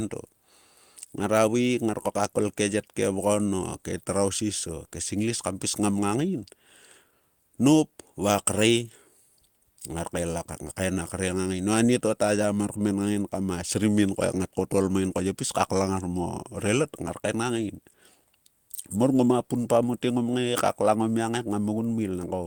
to ngara vaeik. ngar kokakol ke yet ke vgon o. ke trausis o ke singlis kam pis kngam ngana ngain noup. va akre. Ngar kaen ngang ngain o anieto to ya mar kmen ngang kam asrim in ko ngat kotol mang ngain ko ye pis ka klang ngar mo relot. ngar kaen ngang ngain. Mor ngoma punpa mote. ngom ngae ka klang omia ngae kngam ogun mail. nangko